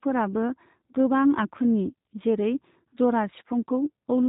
दामजुफोराबो गोबां आखुनि, जेरै जरा सिफुंखौ